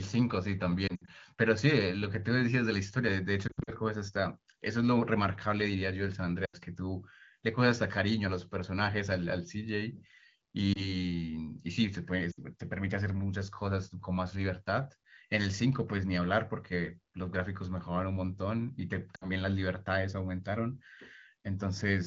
5 sí, también. Pero sí, eh, lo que tú decías de la historia, de de hecho tú le coges hasta, eso es lo remarcable, diría yo, del San Andreas, que tú le coges hasta cariño a los personajes, al, al CJ, y, y sí, te, puedes- te permite hacer muchas cosas con más libertad. En el 5 pues ni hablar, porque los gráficos mejoraron un montón y te- también las libertades aumentaron. Entonces,